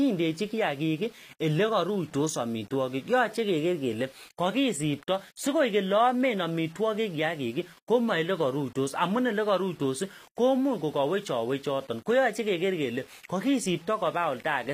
kindechi kiagik eleruitos amitwokik yoche keker kele kokisibto sieleomen amitwokiki koelemoruitos amun ole koruitosi komuch kokowechowech yoton koyoche keker kele kokisibto kopa olda age